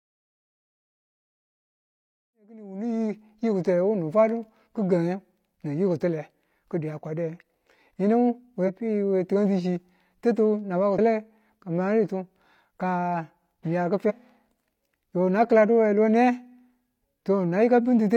yini dangti dangti nan chiya a yo nine ki̱ni wunin yi ki̱tule nu nifwadu kikange nan yi kitule ki̱diya kwade wunni wefi we tikanti shi titti naba kitule ki madetu ka ni ya kideke yo na ki̱ladu we loniye tiyo na yika bibtite